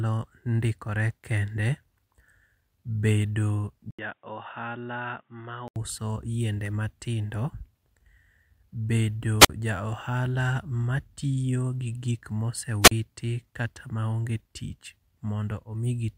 ndikore kende. Bedo ja ohala ma uso yiende matindo. Bedo ja ohala matiyo gi gik mosewiti kata maonge tich, mondo omigi